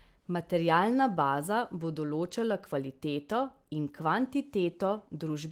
Materialna baza bo določala kvaliteto in kvantiteto